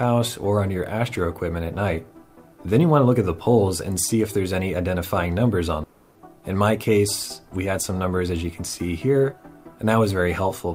house or on your astro equipment at night. Then you want to look at the poles and see if there's any identifying numbers on In my case, we had some numbers as you can see here, and that was very helpful